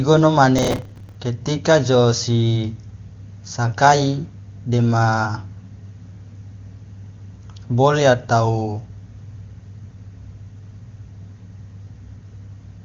igono mane ketika josi sakai dema bole atau